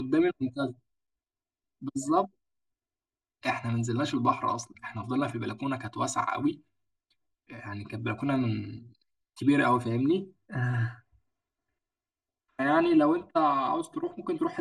قدام المنتزه بالظبط احنا ما نزلناش البحر اصلا احنا فضلنا في بلكونه كانت واسعه قوي يعني كانت بلكونه من كبيره قوي فاهمني يعني لو انت عاوز تروح ممكن تروح حتت